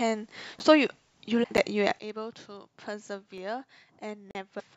can so you you like that you are able to preserve and never